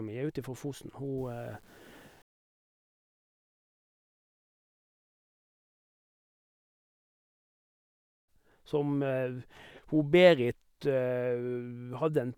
mi er ut ifra Fosen, hun som hun Berit hadde en